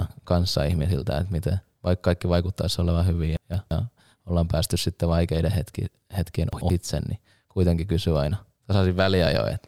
kanssa ihmisiltä, että miten, vaikka kaikki vaikuttaisi olevan hyvin ja, ja ollaan päästy sitten vaikeiden hetki, hetkien ohitse, niin kuitenkin kysyä aina tasaisin jo, että